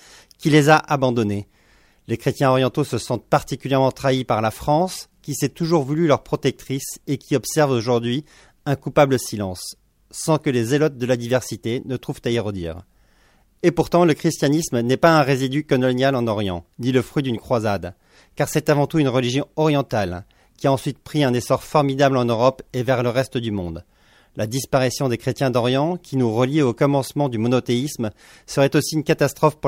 qui les a abandonnés. Les chrétiens orientaux se sentent particulièrement trahis par la France, qui s'est toujours voulu leur protectrice et qui observe aujourd'hui un coupable silence, sans que les zélotes de la diversité ne trouvent à y redire. Et pourtant, le christianisme n'est pas un résidu colonial en Orient, ni le fruit d'une croisade, car c'est avant tout une religion orientale, qui a ensuite pris un essor formidable en Europe et vers le reste du monde. La disparition des chrétiens d'Orient, qui nous reliait au commencement du monothéisme, serait aussi une catastrophe pour